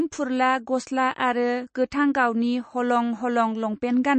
फुरला गस्ला आरो गोथां गावनि हलं हलं लंपेन